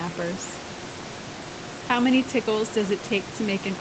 nappers. How many tickles does it take to make an